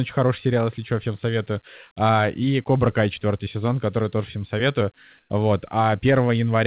очень хороший сериал, если что, всем советую, а, и Кобра Кай, четвертый сезон, который тоже всем советую, вот, а 1 января